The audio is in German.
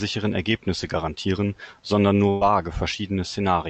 sicheren Ergebnisse garantieren, sondern nur vage verschiedene Szenarien